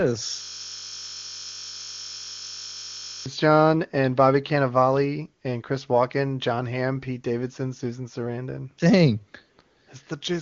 Yes. it's John and Bobby Cannavale and Chris Walken, Jon Hamm, Pete Davidson, Susan Sarandon. Dang. It's the